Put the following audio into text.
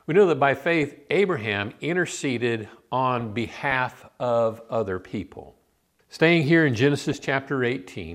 we know that by faith, Abraham interceded on behalf of other people. Staying here in Genesis chapter 18,